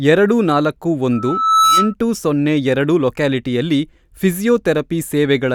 ಎರಡು ನಾಲ್ಕು ಒಂದು ಎಂಟು ಸೊನ್ನೆ ಎರಡು ಲೊಕ್ಯಾಲಿಟಿಯಲ್ಲಿ ಫಿ಼ಸಿಯೋಥೆರಪಿ ಸೇವೆಗಳನ್ನ